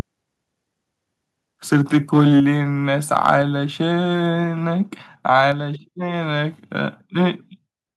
خسرت كل الناس علشانك علشانك آه، إيه